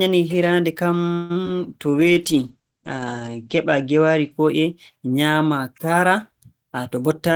munyanii hiraande kam, to weetii keɓaa ngewaari kooƴe, nyaamaa kaaraa. To mbottaari